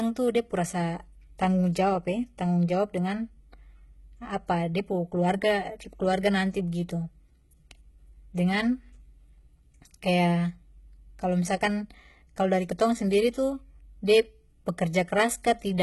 tu de pu rasa tanggung jawab eh tanggung jawab dengan apa de pu keluarga de pu keluarga nanti begitu dengan kaya kalo misalkan kalo dari kitong sendiri tu de pekerja keras kah tidak